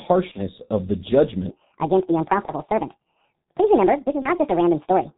harshness of the judgment against the unprofitable servant. Please remember, this is not just a random story.